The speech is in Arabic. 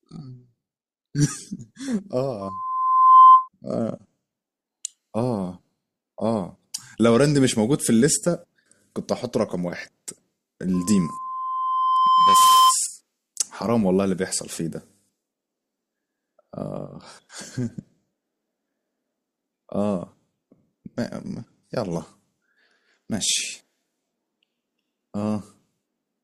اه اه اه اه لو راند مش موجود في الليستة كنت احط رقم واحد الديمو بس حرام والله اللي بيحصل فيه ده اه اه ما ما- يلا ماشي اه